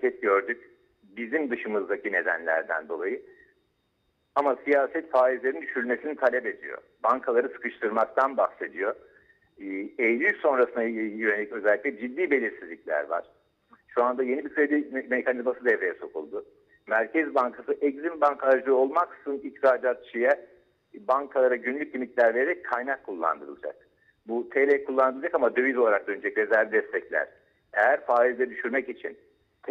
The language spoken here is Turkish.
gördük bizim dışımızdaki nedenlerden dolayı. Ama siyaset faizlerin düşürülmesini talep ediyor. Bankaları sıkıştırmaktan bahsediyor. Ee, Eylül sonrasına yönelik özellikle ciddi belirsizlikler var. Şu anda yeni bir kredi mekanizması devreye sokuldu. Merkez Bankası Exim Bankacılığı olmaksızın ihracatçıya bankalara günlük limitler vererek kaynak kullandırılacak. Bu TL kullanılacak ama döviz olarak dönecek rezerv destekler. Eğer faizleri düşürmek için